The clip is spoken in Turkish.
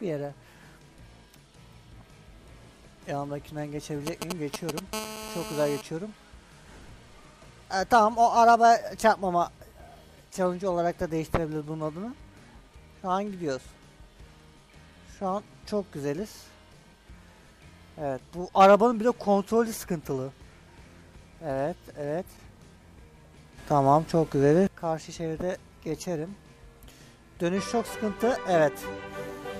yere. Yanımdakinden geçebilecek miyim? Geçiyorum. Çok güzel geçiyorum. Ee, tamam o araba çarpmama challenge olarak da değiştirebiliriz bunun adını. Şu an gidiyoruz. Şu an çok güzeliz. Evet bu arabanın bir de kontrolü sıkıntılı. Evet evet. Tamam çok güzel. Karşı şeride geçerim. Dönüş çok sıkıntı. Evet.